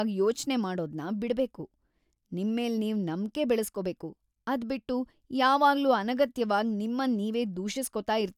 ಆಗ್‌ ಯೋಚ್ನೆ ಮಾಡೋದ್ನ ಬಿಡ್ಬೇಕು, ನಿಮ್ಮೇಲ್‌ ನೀವ್‌ ನಂಬ್ಕೆ ಬೆಳುಸ್ಕೋಬೇಕು. ಅದ್ಬಿಟ್ಟು ಯಾವಾಗ್ಲೂ ಅನಗತ್ಯವಾಗ್ ನಿಮ್ಮನ್ ನೀವೇ ದೂಷಿಸ್ಕೊತಾ